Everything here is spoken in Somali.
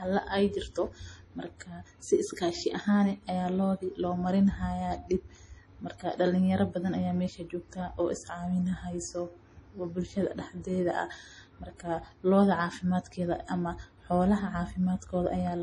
lamarini haaya dib dalinyara badan ayaa is caawineysa oo xolaha